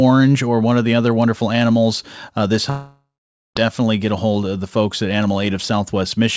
Orange or one of the other wonderful animals uh, this definitely get a hold of the folks at Animal Aid of Southwest